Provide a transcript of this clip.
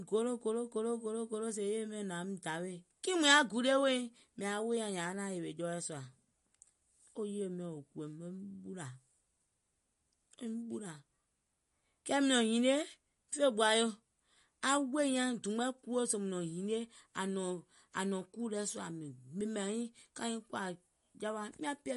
golo golo golo golo, sèè yèye miɔ̀ŋ hnàŋ weim dawè, kiìŋ mùŋ yaà gulie weèiŋ? Mìàŋ wòì nyaŋ nyààŋ naȧŋ yèwè jɔɔɛ sùà. Wo yèye miɔ̀ŋ kùìm woim ɓùlà, woim ɓùlà. Kɛɛìm nɔ̀ŋ hinie, fè gbòà yòo, aŋ wòì nyaŋ dùùm mɔɛ kuwo mùŋ nɔ̀ŋ hinie àŋ nɔ̀ŋ kùù lɛ sùà, mìàŋ pɛɛ